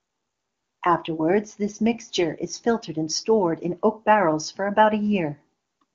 Afterwards, this mixture is filtered and stored in oak barrels for about a year.